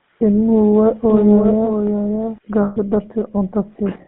Ilmuhu wuu ooyayaa gaajo darteed, cunto sii.